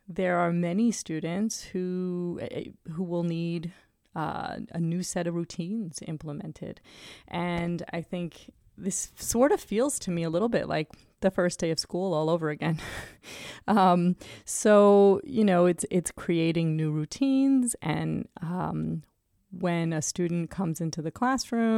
there are many students who eh, who will need uh, a new set of routines implemented. And I think this sort of feels to me a little bit like the first day of school all over again. um, so you know, it's it's creating new routines, and um, when a student comes into the classroom,